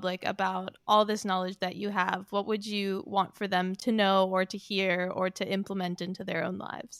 public about all this knowledge that you have, what would you want for them to know or to hear or to implement into their own lives?